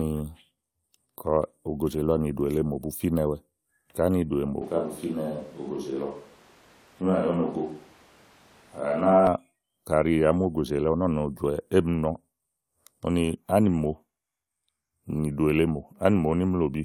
lkɔ ògòzè lɔ nìɖòè lèe mò bu fínɛwɛ úni kɔ ògòzè lɔ nìɖòè lèe mòká bu fínɛwɛ ímɛ̀mɛ̀ ú no go. kàɖi àá mu ògòzè lɔ nɔ́ɔ̀nɔ jɔ̀wɛ éemi nɔ émi nù nélèe kpoŋù úni ánìmo, ánìmo nímloòbi